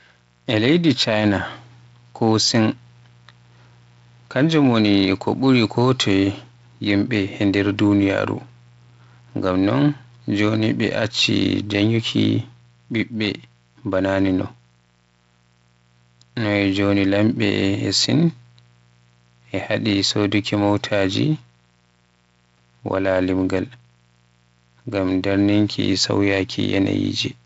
Leydi chinako Sin kanjum woni to ɓuri ko toye yimbe e nder duniyaaru, ngam non, joni ɓe acci danyuki ɓiɓɓe ba naane no. No joni lamɓe e Sin e hadi suduki motaaji wala limgal. Ngam darninki sauyaki yanayi je.